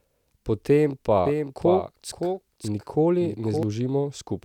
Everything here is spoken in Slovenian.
Potem pa kock nikoli ne zložimo skupaj.